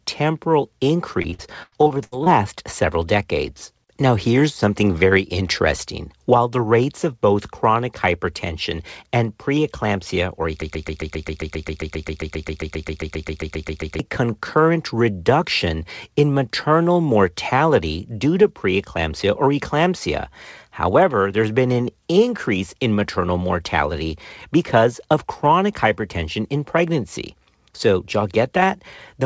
temporal increase over the last several decades. Now, here's something very interesting. While the rates of both chronic hypertension and preeclampsia or concurrent reduction in maternal mortality due to preeclampsia or eclampsia. However, there's been an increase in maternal mortality because of chronic hypertension in pregnancy. So, y'all get that? The